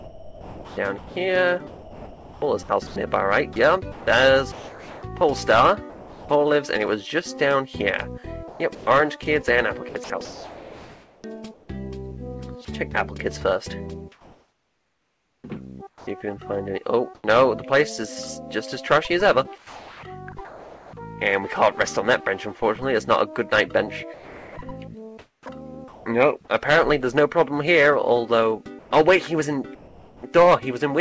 Just down here... Paula's house nearby, right? Yeah, there's Polestar. That's where Paul lives, and it was just down here. Yep, Orange Kids and Apple Kids' house. Let's check Kids first. See if we can find any- oh, no, the place is just as trashy as ever. And we can't rest on that bench, unfortunately, it's not a good night bench. No, apparently there's no problem here, although... Oh wait, he was in... Door, he was in